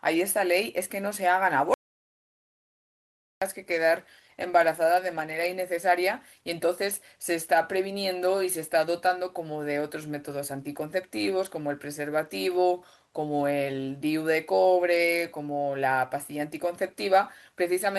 Ahí esta ley es que no se hagan abortos. tengas que quedar embarazada de manera innecesaria y entonces se está previniendo y se está dotando como de otros métodos anticonceptivos, como el preservativo, como el DIU de cobre, como la pastilla anticonceptiva, precisamente